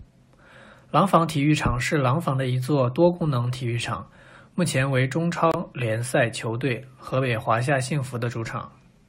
廊坊体育场是廊坊的一座多功能体育场，目前为中超联赛球队河北华夏幸福的主场。